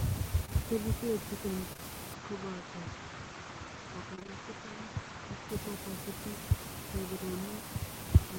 Kerichee chutok kopotoo kapamazepine ,oxikapasipine, topiramet,